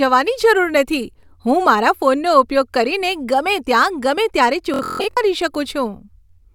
જવાની જરૂર નથી. હું મારા ફોનનો ઉપયોગ કરીને ગમે ત્યાં, ગમે ત્યારે ચૂકવણી કરી શકું છું.